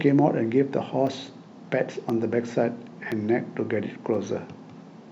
came out and gave the horse pats on backside and neck to get it closer